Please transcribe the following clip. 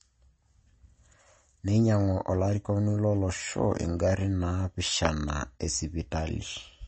Neinyang'u olarikoni lo losho ingarrin naapishana esipipitali